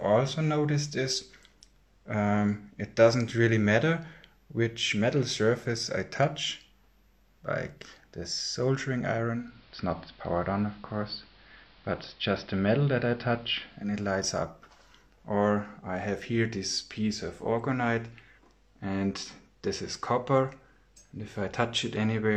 also noticed is um, it doesn't really matter which metal surface I touch like this soldering iron it's not powered on of course but just the metal that I touch and it lights up or I have here this piece of orgonite and this is copper and if I touch it anywhere